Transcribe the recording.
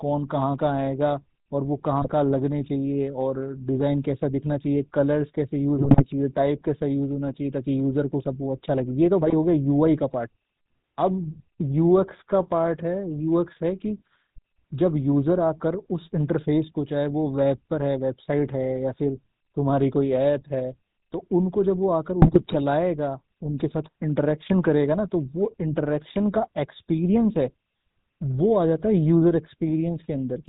कौन कहाँ का आएगा और वो कहाँ का लगने चाहिए और डिजाइन कैसा दिखना चाहिए कलर्स कैसे यूज होने चाहिए टाइप कैसा यूज होना चाहिए ताकि यूजर को सब वो अच्छा लगे ये तो भाई हो गया यूआई का पार्ट अब यूएक्स का पार्ट है यूएक्स है कि जब यूजर आकर उस इंटरफेस को चाहे वो वेब पर है वेबसाइट है या फिर तुम्हारी कोई ऐप है तो उनको जब वो आकर उनको चलाएगा उनके साथ इंटरेक्शन करेगा ना तो वो इंटरेक्शन का एक्सपीरियंस है वो आ जाता है यूजर एक्सपीरियंस के अंदर